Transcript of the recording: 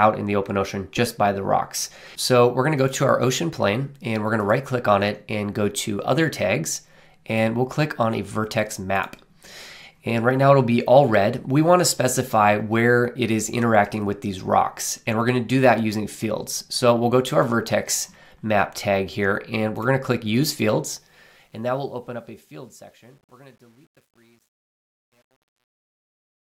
out in the open ocean just by the rocks. So we're gonna go to our ocean plane and we're gonna right click on it and go to other tags and we'll click on a vertex map. And right now it'll be all red. We want to specify where it is interacting with these rocks. And we're going to do that using fields. So we'll go to our vertex map tag here and we're going to click use fields. And that will open up a field section. We're going to delete the freeze and we're going to add the objects that we